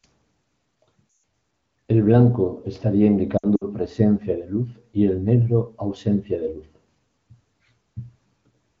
El blanco estaría indicando presencia de luz y el negro ausencia de luz.